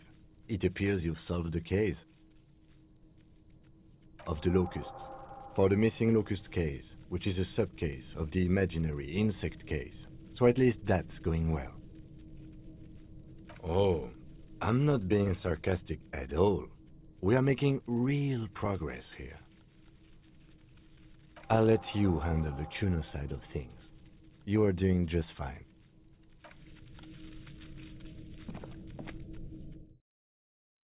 it appears you've solved the case. Of the locusts. For the missing locust case, which is a sub-case of the imaginary insect case. So at least that's going well. Oh, I'm not being sarcastic at all. We are making real progress here. I'll let you handle the Cuno side of things. You are doing just fine.